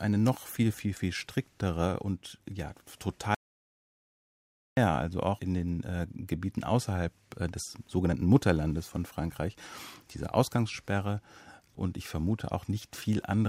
eine noch viel, viel, viel striktere und ja, total also auch in den äh, Gebieten außerhalb äh, des sogenannten Mutterlandes von Frankreich, diese Ausgangssperre und ich vermute auch nicht viel andere